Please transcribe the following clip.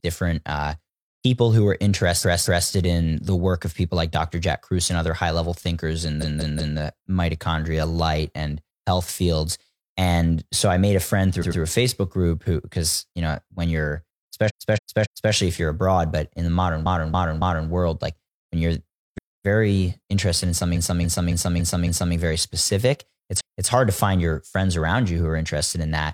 different uh, people who were interested in the work of people like Dr. Jack Kruse and other high level thinkers in the mitochondria, light, and health fields. And so I made a friend through a Facebook group who, because, you know, when you're, especially if you're abroad, but in the modern world, like when you're very interested in something very specific, it's hard to find your friends around you who are interested in that.